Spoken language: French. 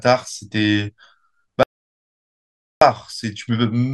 c'était, bah, part. C'est, tu peux même